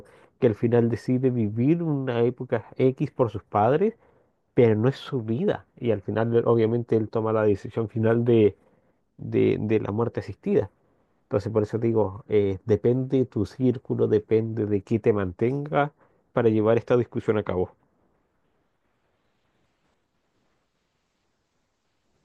que al final decide vivir una época X por sus padres, pero no es su vida. Y al final, él- obviamente, él toma la decisión final de, de, de la muerte asistida. Entonces, por eso digo, eh, depende tu círculo, depende de qué te mantenga para llevar esta discusión a cabo.